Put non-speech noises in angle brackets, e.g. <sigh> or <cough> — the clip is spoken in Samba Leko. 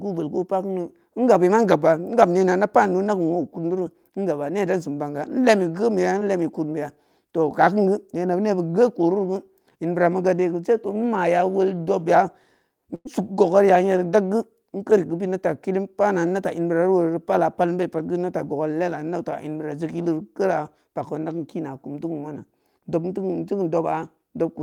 kundo in gabeu ma in gabba in gab nena in da keu woogeu kudn dun in gaba ne dansi banga in lemi geun beya in lemi kudnbeya tooh ka’a kin geu nena <unintelligible> geu kum diri geu in beura meu gab yegeu jek in maya wol dobya in sug goga riya yeri dag geu in keuri geu bid indata kilim pana idata in beurari woreuri pala-pal in bei pad bid in data gogari lela in dauta iin beura jig yilu ru keura boko indakeun kina kum in teukin wana dab teu kin teu kin doba-dob kud